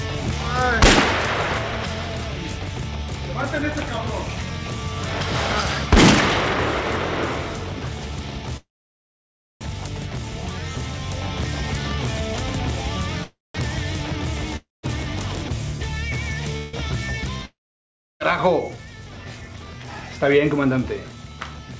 Con este cabrón! carajo. Está bien, comandante.